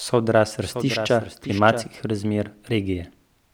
So odraz rastišča, klimatskih razmer, regije...